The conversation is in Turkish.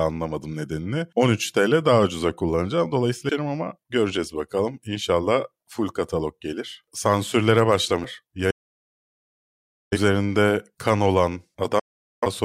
anlamadım nedenini. 13 TL daha ucuza kullanacağım. Dolayısıyla geçerim ama göreceğiz bakalım. İnşallah full katalog gelir. Sansürlere başlamışlar. üzerinde kan olan adam